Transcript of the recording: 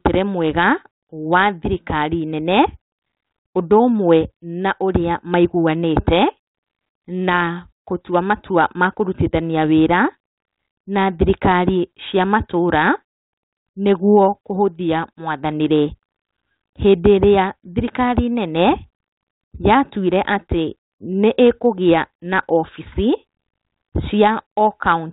mwega wa thirikari nene ũndũ ũmwe na ũrĩa maiguanĩte na gũtua matua makũrutithania wĩra na thirikari cia matũra nĩguo kũhũthia mwathanĩre. Hĩndĩ ĩrĩa thirikari nene yatuire nĩkũgĩa na obici cia o kauntĩ